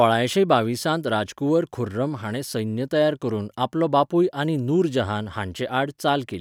सोळायशे बावीसांत राजकुंवर खुर्रम हाणें सैन्य तयार करून आपलो बापूय आनी नूरजहान हांचे आड चाल केली.